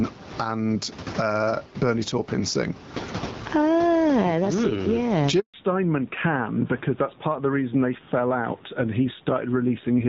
and uh, Bernie Taupin sing. Ah, that's mm. it, mm-hmm. yeah. Jim Steinman can because that's part of the reason they fell out and he started releasing his